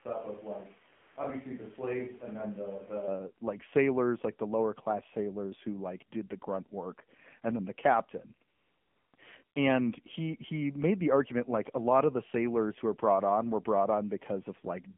up of like obviously the slaves and then the the like sailors like the lower class sailors who like did the grunt work and then the captain and he he made the argument like a lot of the sailors who were brought on were brought on because of like